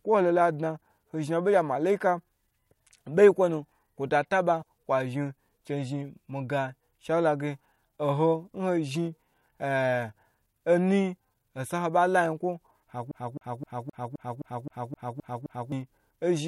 kwo holo hola dna ho zhi in abo ngye amalaika, beyi kwo nu kwo ta taba kwa zhin chenu zhin miga sha wula ge nho zhin ahh onu nyi sa ho ba la nyi kwo haku zhni ozhn